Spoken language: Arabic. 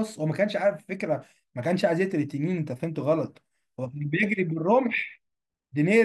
هو ما كانش عارف فكره ما كانش عايز يقتل التنين انت فهمت غلط هو كان بيجري بالرعب دينيريس